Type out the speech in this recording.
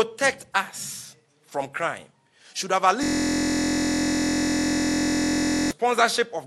protect us from crime, should have at least sponsorship of